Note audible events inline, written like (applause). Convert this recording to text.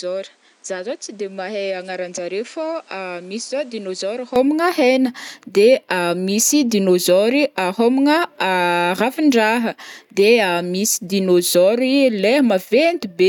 zaho zao tsy de mahay agnaranjaré fao, (hesitation) misy zao dinosaures homagn hena, de (hesitation) misy dinosaures (hesitation) homagna (hesitation) ravindraha, de (hesitation) misy dinosaury leha maventy be